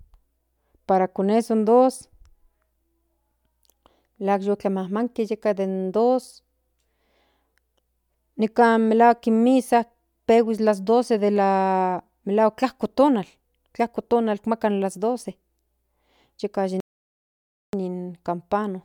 pues yi tocarua